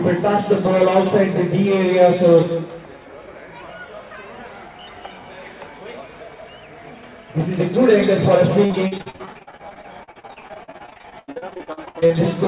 Keeper touched the ball outside the D area, so this is a good angle for a free kick. Can they score